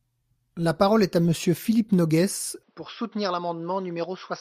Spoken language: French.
La parole est à Monsieur Philippe Noguès, pour soutenir l’amendement numéro